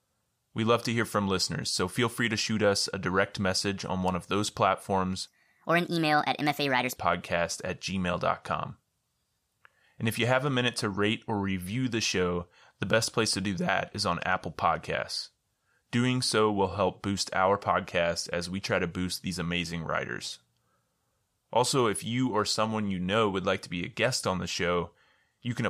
We love to hear from listeners, so feel free to shoot us a direct message on one of those platforms or an email at mfawriterspodcast at gmail.com. And if you have a minute to rate or review the show, the best place to do that is on Apple Podcasts. Doing so will help boost our podcast as we try to boost these amazing writers. Also, if you or someone you know would like to be a guest on the show, you can